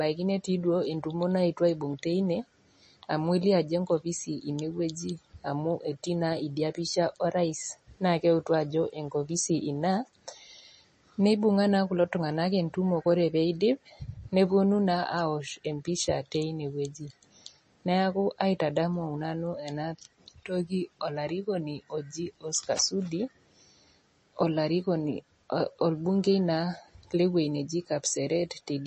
ebaiki netii duo entumo naetuo aibung' teine wueji amu elio ajo enkopisi ine, amu etii na idia pisha orais naa keutu ajo enkopisi Ina, neibung'a naa kulo tung'ana entumo ore pee eidip, nepuonu naa aosh empisha teine wueji neaku aitadamu nanu ena toki olarikoni oji Oscar Sudi, olarikoni olbungei naa le ewueji naji kapseret te